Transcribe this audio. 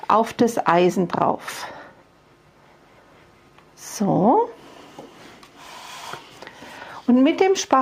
auf das Eisen drauf. So. Und mit dem